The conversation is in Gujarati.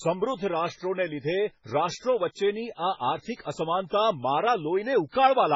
સમૃદ્ધ રાષ્ટ્રોને લીધે રાષ્ટ્રો વચ્ચેની આ આર્થિક અસમાનતા મારા લોહીને ઉકાળવા